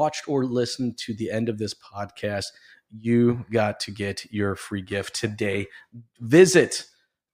or listened to the end of this podcast, you got to get your free gift today. Visit